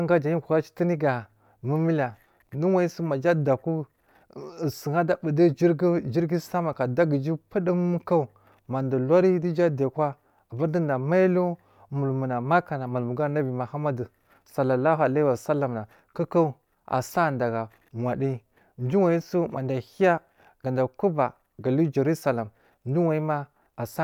ganga jan duyi ko ra batuma ciyitiri ga miliya dowo wayiso maja adagu sun ada buwo dowo jigir sama adagiju puwodum ku maja aluri dowo dowo ada akwa aburi dowodowo a mai alu mal mu ho makkana mulmugu anabbi muhammadu salalahu alaiyihi wasalama ana kuku a asarinda ga waddiyi jiyi wayiso mada ahiya ga mai alu jaru salam dowo wayi ma usari